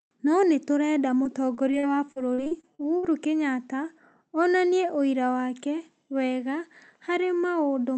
no nĩ tũrenda mũtongoria wa bũrũri, Uhuru Kenyatta onanie ũira wake wega harĩ maũndũ